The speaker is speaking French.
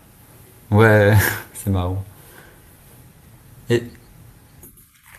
Ouais, c'est marrant. Et